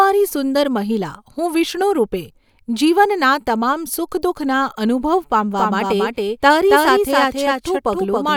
મારી સુંદર મહિલા, હું વિષ્ણુ રૂપે, જીવનના તમામ સુખ દુઃખના અનુભવ પામવા માટે તારી સાથે આ છઠ્ઠું પગલું